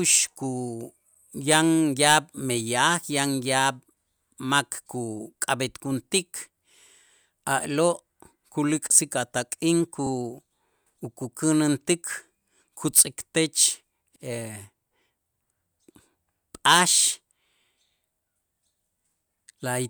ku yan yaab' meyaj, yan yaab' mak kuk'ab'etkuntik a'lo' kuluk'sik a' tak'in ku- ukänäntik kutz'iktech p'ax